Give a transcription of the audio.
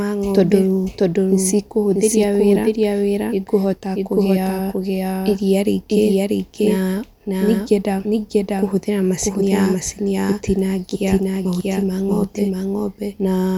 ng'ombe tondũ nĩ cĩkũhũthĩria wĩra, nĩ ngũhota kũgĩa iria rĩngĩ na nĩ ingĩenda kũhũthĩra macini ya gũtinangia mahuti ma ng'ombe